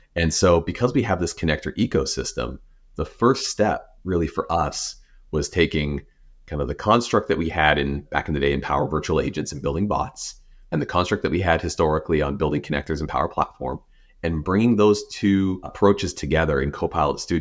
And so, because we have this connector ecosystem, the first step really for us was taking kind of the construct that we had in back in the day in Power Virtual Agents and building bots, and the construct that we had historically on building connectors and Power Platform, and bringing those two approaches together in Copilot